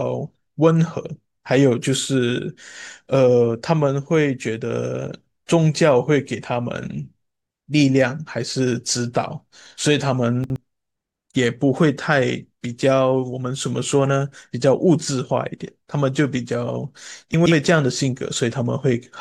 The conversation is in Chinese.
温和，还有就是呃，他们会觉得宗教会给他们力量还是指导，所以他们也不会太比较，我们怎么说呢？比较物质化一点，他们就比较因为这样的性格，所以他们会